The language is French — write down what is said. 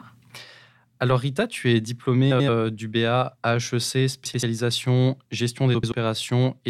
Alors Rita, tu es diplômée euh, du BA HEC spécialisation gestion des opérations et